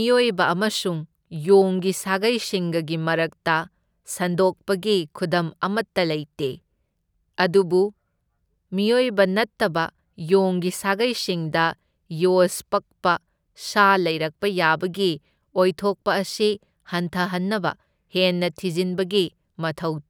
ꯃꯤꯑꯣꯏꯕ ꯑꯃꯁꯨꯡ ꯌꯣꯡꯒꯤ ꯁꯥꯒꯩꯁꯤꯡꯒꯒꯤ ꯃꯔꯛꯇ ꯁꯟꯗꯣꯛꯄꯒꯤ ꯈꯨꯗꯝ ꯑꯃꯠꯇ ꯂꯩꯇꯦ, ꯑꯗꯨꯕꯨ ꯃꯤꯑꯣꯏꯕ ꯅꯠꯇꯕ ꯌꯣꯡꯒꯤ ꯁꯥꯒꯩꯁꯤꯡꯗ ꯌꯣꯁ ꯄꯛꯄ ꯁꯥ ꯂꯩꯔꯛꯄ ꯌꯥꯕꯒꯤ ꯑꯣꯏꯊꯣꯛꯄ ꯑꯁꯤ ꯍꯟꯊꯍꯟꯅꯕ ꯍꯦꯟꯅ ꯊꯤꯖꯤꯟꯕꯒꯤ ꯃꯊꯧ